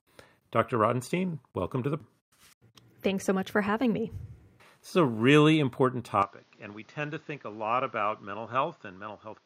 Dr. Rotenstein, welcome to the Thanks so much for having me. This is a really important topic, and we tend to think a lot about mental health and mental health